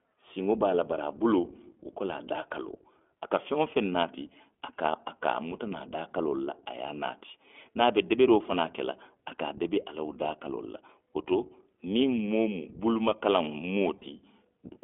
Siŋo be a la, bari a buloo, wo ko le a daa kaloo. A ka feŋo feŋ naati. a ka, a ka a muta naŋ a daa kaloo la, a ye a naati. Niŋ a be deberoo fanaŋ ke la, a ka a debe a la wo daa kaloo le la. Woto, niŋ moo, bulumakalaŋo mu wo ti.